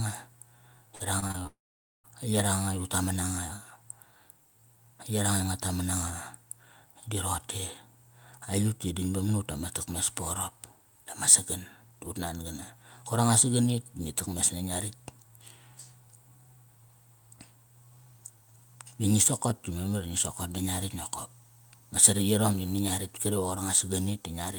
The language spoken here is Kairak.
yaranga, yaranga i ut taman nanga, yaranga i nga taman nanga di roqote, aiyut t dingbam na ut ti ama takmes pa qarop. Dama sagan da ut nan gana, koir anga saganit, ngi takmes na ngia ritk. Ba ngi sokot di memar iva ngi sokot na ngi ritk nokop. Ma sari yirong di ngia ritk kari va qoir anga saganit da ngi